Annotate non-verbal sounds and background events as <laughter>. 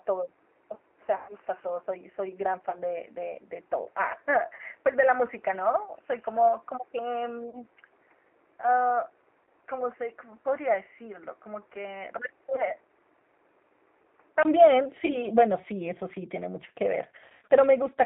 todo. O sea, gusta todo. Soy, soy gran fan de, de, de todo. Ah, <laughs> pues de la música, ¿no? Soy como, como que, mm, ah, ¿cómo se, cómo podría decirlo? Como que También, sí, bueno, sí, eso sí tiene mucho que ver, pero me gusta